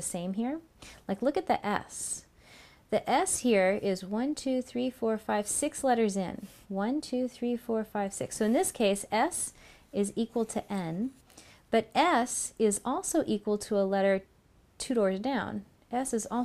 same here? Like look at the S. The S here three, four, five, six letters in. One, two, three, four, five, six. So in this case, S is equal to N, but S is also equal to a letter two doors down. S is